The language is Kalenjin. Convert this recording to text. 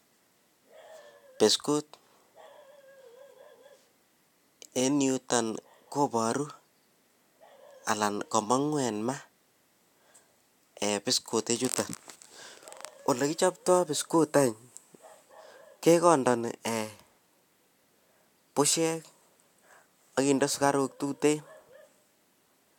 biscut, en yuton koboru alan komongu en maa bicut ichuton, elekichoptoo bicut any kegondoni busheek ak kinde sugaruk tuten